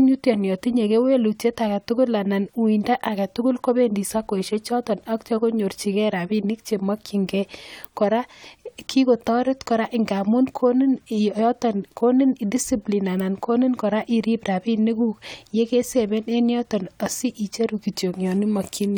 yuton yo tinye kewelutiet aketugul anan uindo aketugul kobendi sakoishechoton ak itio konyorjigee rabinik chemokyingee kotaa kikotoret, koraa ngamun konin yoton discipline anan konin koraa irip rabinikuk yekeseben en yoton asiicheru kityok yon imokyinigee.